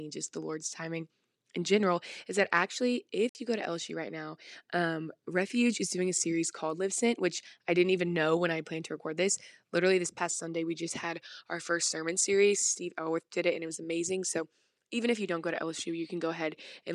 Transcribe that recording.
mean just the Lord's timing in general, is that actually, if you go to LSU right now, um, Refuge is doing a series called Live Sent, which I didn't even know when I planned to record this. Literally, this past Sunday, we just had our first sermon series. Steve Elworth did it, and it was amazing. So even if you don't go to LSU, you can go ahead and